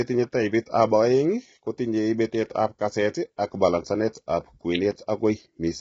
chetinye taipit ab oeng' kotinye betet ab kaseet ak balancenet ab kwenet akoi mising'